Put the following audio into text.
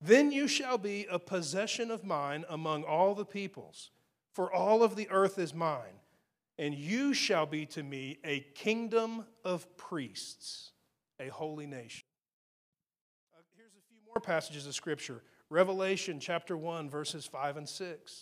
Then you shall be a possession of mine among all the peoples for all of the earth is mine, and you shall be to me a kingdom of priests, a holy nation. Uh, here's a few more passages of Scripture Revelation chapter 1, verses 5 and 6.